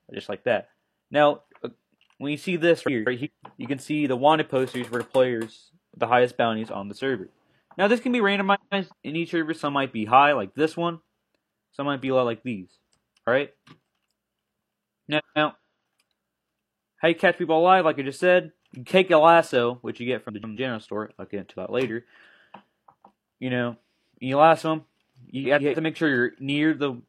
just like that. Now, uh, when you see this right here, you can see the wanted posters for the players with the highest bounties on the server. Now, this can be randomized in each river. Some might be high, like this one. Some might be low, like these. All right? Now, how you catch people alive, like I just said, you take a lasso, which you get from the general store. I'll get into that later. You know, you lasso them. You have to make sure you're near the